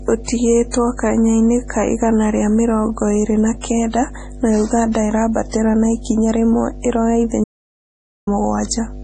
ĩtigĩtwo kanya-inĩ ka igana rĩa mĩrongo ĩrĩ na kenda na Ũganda ĩrambatĩra ikinya rĩmwe iroya ithenya mũgwanja